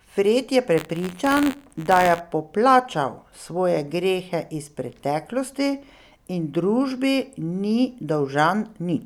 Fred je prepričan, da je poplačal svoje grehe iz preteklosti in družbi ni dolžan